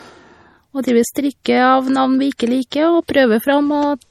Og driver og stryker av navn vi ikke liker og prøver fram og